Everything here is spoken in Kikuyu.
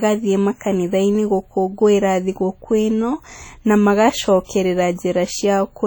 magathiĩ makanitha-inĩ gũkũngũĩra thigũkũ ĩno na magacokerera njĩra ciao